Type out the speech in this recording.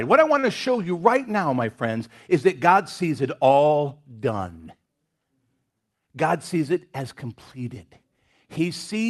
What I want to show you right now, my friends, is that God sees it all done. God sees it as completed. He sees